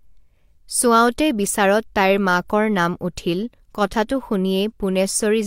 চোৱাওতে বিচাৰত তাইৰ মাকৰ নাম উঠিল কথাতো শুনিয়ে পুনেশ্বৰী